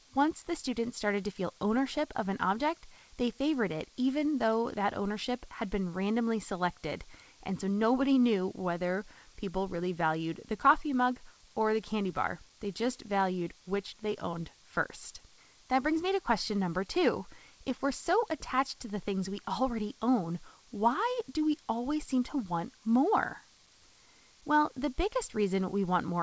Once the students started to feel ownership of an object, they favored it, even though that ownership had been randomly selected. And so nobody knew whether people really valued the coffee mug or the candy bar. They just valued which they owned first. That brings me to question number two. If we're so attached to the things we already own, why do we always seem to want more? Well, the biggest reason we want more